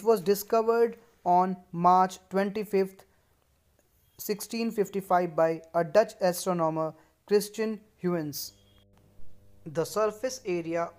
was discovered on March 25, 1655 by a Dutch astronomer Christian Huygens. The surface area